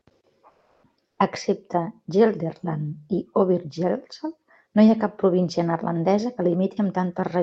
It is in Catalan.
Excepte Gelderland i Overijssel, no hi ha cap província neerlandesa que limiti amb tantes